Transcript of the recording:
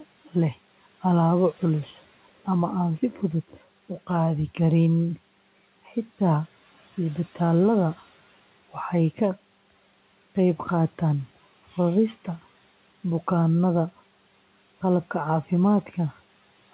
leh alaabo culus ama aan si fudud u qaadi karin. Xitaa isbitaalada, waxay ka qeybqaataan rarista bukaannada, qalabka caafimaadka,